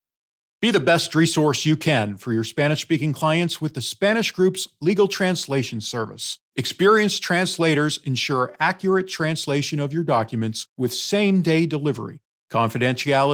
Be the best resource you can for your Spanish speaking clients with the Spanish Group's legal translation service. Experienced translators ensure accurate translation of your documents with same day delivery. Confidentiality